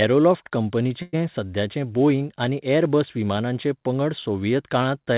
Aeroflot कंपनीचें सद्याचें Boeing आनी एअरबस विमानांचे पंगड सोव्हिएत काळांत